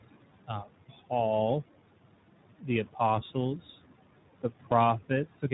uh, Paul, the apostles, the prophets. Okay,